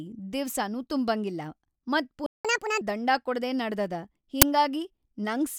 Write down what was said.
ದಿವ್ಸನೂ ತುಂಬಂಗಿಲ್ಲಾ ಮತ್ ಪುನಾ ಪುನಾ ದಂಡಾ ಕೊಡದೇ ನಡದದ, ಹಿಂಗಾಗಿ ನಂಗ್